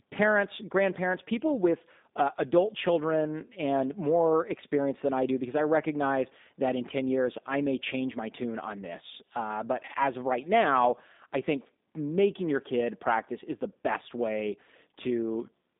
parents, grandparents, people with uh, adult children and more experience than I do because I recognize that in 10 years I may change my tune on this. Uh, but as of right now, I think making your kid practice is the best way to